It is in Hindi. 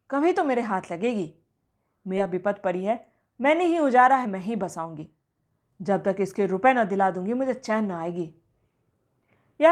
कभी तो मेरे हाथ लगेगी मेरे यह विपत पड़ी है मैं नहीं उजारा है मैं ही बसाऊंगी जब तक इसके रुपए न दिला दूंगी मुझे चैन न आएगी यह